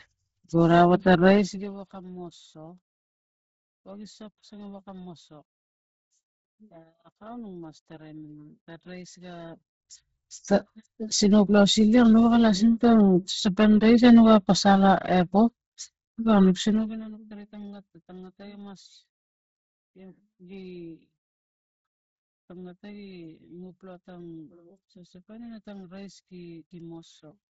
Kura wata rais giwaka moso woke soksongi moso ekam nu mas taraim manang ga rais ga ka sinuk lo suliak nu we weliak solu ta sosopen rais a nu ga pasal e pok e wang nuk sinuk ina tangin ta ngata ta ngata imas i gi ta ngat gi mup la tang sosopen ina tang gi moso